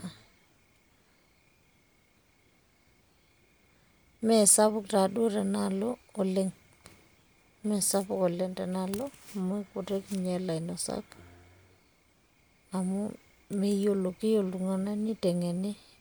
imesapuk tena alo oleng. amu mme kumok ninye ilainosak. keyieu iltunganak nitengeni